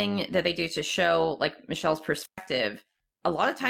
thing that they do to show like Michelle's perspective, a lot of